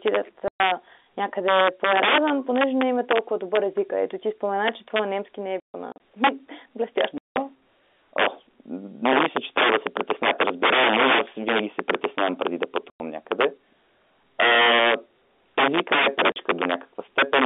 отидат а, някъде по Еразъм, понеже не има е толкова добър език? Ето ти спомена, че твоя немски не е бил на блестящо Не. О, не мисля, че трябва да се притесняват. Разбираемо, и аз винаги се притеснявам преди да пътувам някъде. А, езика е пречка до някаква степен.